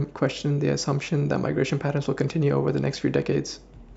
questioned the assumption that migration patterns will continue over the next few decades